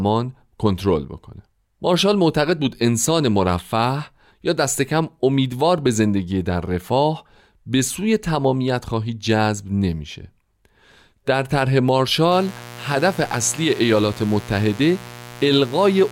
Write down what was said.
کنترل بکنه مارشال معتقد بود انسان مرفه یا دست کم امیدوار به زندگی در رفاه به سوی تمامیت خواهی جذب نمیشه در طرح مارشال هدف اصلی ایالات متحده القای